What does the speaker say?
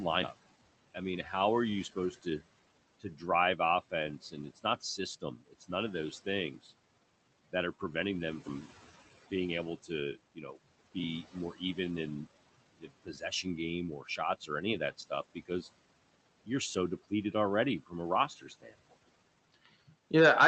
lineup. I mean, how are you supposed to to drive offense? And it's not system. It's none of those things that are preventing them from being able to you know be more even in the possession game or shots or any of that stuff because you're so depleted already from a roster standpoint. Yeah,